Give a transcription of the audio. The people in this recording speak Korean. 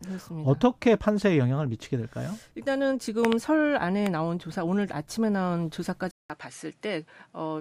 그렇습니다. 어떻게 판세에 영향을 미치게 될까요? 일단은 지금 설 안에 나온 조사 오늘 아침에 나온 조사까지 다 봤을 때 어,